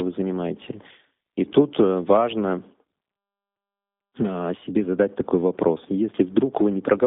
вы занимаете. И тут э, важно э, себе задать такой вопрос. Если вдруг вы не